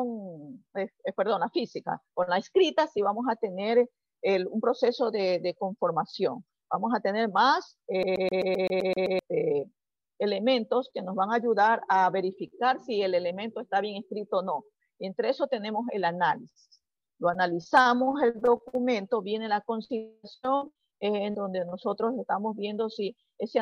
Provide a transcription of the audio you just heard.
eh, eh, perdón, la física, con la escrita sí vamos a tener el, un proceso de, conformación, vamos a tener más este, elementos que nos van a ayudar a verificar si el elemento está bien escrito o no. entre eso tenemos el análisis. Lo analizamos el documento, viene la conciliación, eh, en donde nosotros estamos viendo si ese